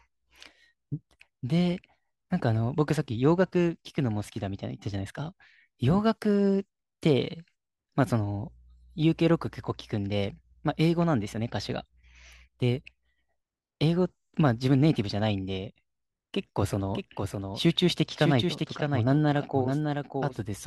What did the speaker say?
で、なんかあの、僕さっき洋楽聞くのも好きだみたいな言ったじゃないですか。洋楽って、まあその、UK ロック結構聞くんで、まあ英語なんですよね、歌詞が。で、英語、まあ自分ネイティブじゃないんで、結構その、集中して聞かないととか、もうなんならこう、後でそ